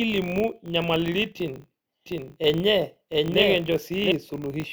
Eekilimu nyamaliritin enye nikincho sii suluhisho.